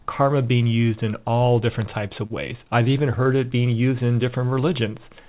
karma being used in all different types of ways. I've even heard it being used in different religions.